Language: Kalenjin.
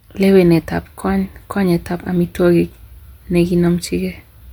Lewenetab kwanykwanyetab amitwogik nekinomchin gee.